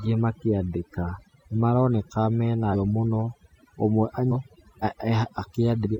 makĩandĩka, nĩ maroneka mena kĩo mũno, ũmwe akĩandĩka ,ũmwe